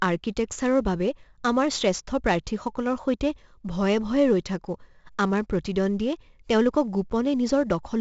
আৰ্কিটেকচাৰৰ বাবে আমাৰ শ্ৰেষ্ঠ প্ৰাৰ্থীসকলৰ সৈতে ভয়ে ভয়ে ৰৈ থাকোঁ। আমাৰ প্ৰতিদ্বণ্ডীয়ে তেওঁলোকক গোপনে নিজৰ দখললৈ